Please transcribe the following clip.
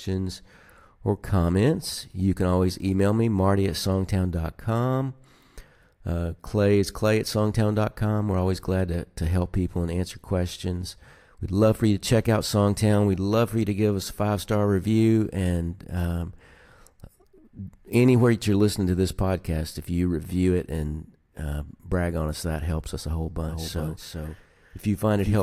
or comments, you can always email me, marty at songtown.com. Uh, clay is clay at songtown.com. We're always glad to, to help people and answer questions. We'd love for you to check out Songtown. We'd love for you to give us a five star review and um, anywhere that you're listening to this podcast, if you review it and uh, brag on us, that helps us a whole bunch. So if you find it